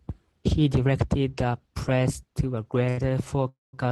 He directed the "Press" to a greater focus